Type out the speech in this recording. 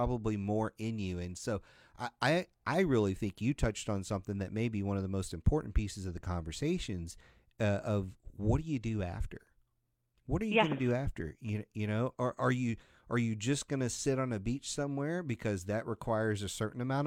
probably more in you. And so I, I, I really think you touched on something that may be one of the most important pieces of the conversations uh, of what do you do after? What are you going to do after? You, you know, are are you, are you just going to sit on a beach somewhere because that requires a certain amount